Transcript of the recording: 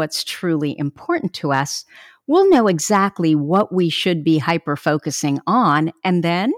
what's truly important to us, we'll know exactly what we should be hyper focusing on, and then